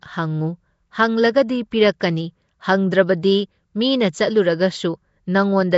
ꯍꯪꯉꯨ, ꯍꯪꯂꯒꯗꯤ ꯄꯤꯔꯛꯀꯅꯤ ꯍꯪꯗ꯭ꯔꯕꯗꯤ ꯃꯤꯅ ꯆꯠꯂꯨꯔꯒꯁꯨ ꯅꯪꯉꯣꯟꯗ